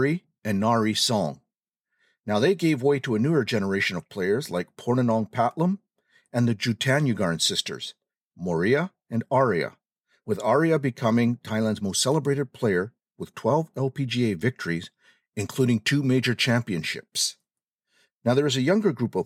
Aree and Naree Song. Now, they gave way to a newer generation of players like Pornanong Phatlum and the Jutanugarn sisters, Moriya and Ariya with Ariya becoming Thailand's most celebrated player with 12 LPGA victories, including two major championships. Now, there is a younger group of